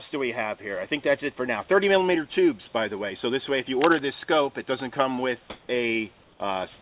do we have here? I think that's it for now. 30 millimeter tubes, by the way. So this way, if you order this scope, it doesn't come with a uh,